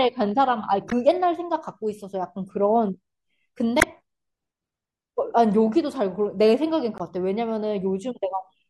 간 사람, 아, 그 옛날 생각 갖고 있어서 약간 그런. 근데, 어, 난 여기도 잘, 그르내 생각엔 같아. 왜냐면은 요즘 내가